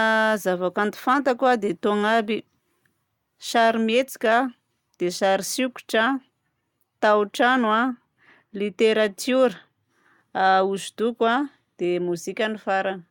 zavakanto fantako a dia itony aby: sarimihetsika, dia sarisikotra, taotrano a, literatiora, hosodoko a, dia mozika ny farany.